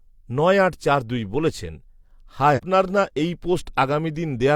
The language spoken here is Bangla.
নয় আট চার দুই বলেছেন, হায় আপনার না এই পোস্ট আগামীদিন দেয়ার